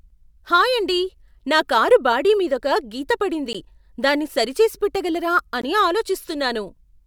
Hi అండీ! నా car body మీదొక గీత పడింది, దాన్ని సరిచేసిపెట్టగలరా అని ఆలోచిస్తున్నాను.